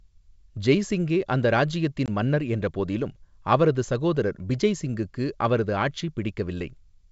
ஜெய் சிங்கே அந்த ராஜ்யத்தின் மன்னர் என்றபோதிலும், அவரது சகோதரர் பிஜய் சிங்குக்கு அவரது ஆட்சி பிடிக்கவில்லை.